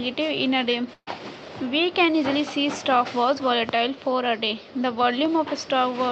negative in a day we can easily see stock was volatile for a day the volume of stock was